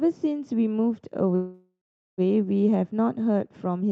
since we moved away we have not heard from his